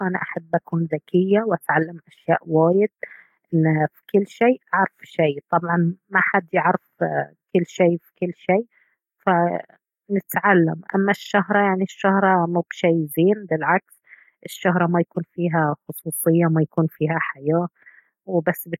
أنا أحب أكون ذكية وأتعلم أشياء وايد انه في كل شي أعرف شي طبعاً محد يعرف كل شي في كل شي فنتعلم أما الشهرة يعني الشهرة مب شي زين بالعكس الشهرة ما يكون فيها خصوصية ما يكون فيها حياة وبس